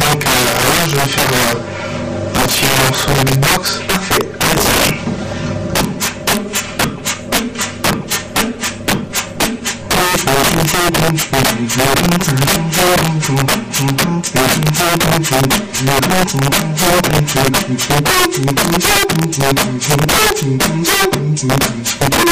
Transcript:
donc euh, avant, je vais faire euh, un petit morceau de beatbox. Parfait. Allez-y.